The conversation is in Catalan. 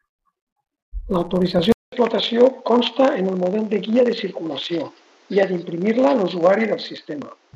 L'autorització d'explotació consta en el model de guia de circulació, i ha d'imprimir-la l'usuari del sistema.